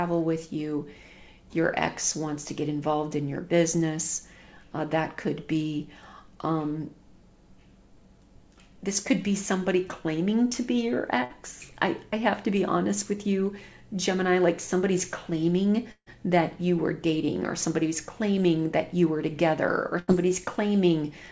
with you, your ex wants to get involved in your business. Uh, that could be um, this could be somebody claiming to be your ex. I, I have to be honest with you, Gemini, like somebody's claiming that you were dating, or somebody's claiming that you were together, or somebody's claiming